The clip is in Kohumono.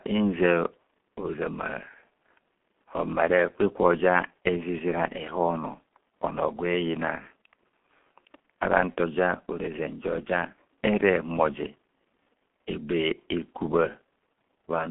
nzeb ozama, homare a'kwe kwoja ezizira ehonor onor gwa eyina ara ntora ezen jo ja ere gbe humoje ekubha bhanor